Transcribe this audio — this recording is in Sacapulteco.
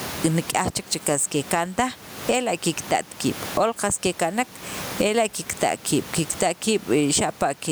y nik'yaj chek che qas kekan taj, ela' kikta't kiib', ol qas kekanek ela' qas kikta kiib'